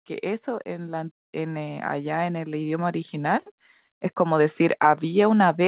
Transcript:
que eso en la, en, eh, allá en el idioma original es como decir había una vez.